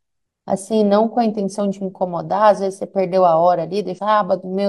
Assim, não com a intenção de incomodar, às vezes você perdeu a hora ali, deixou sábado, meu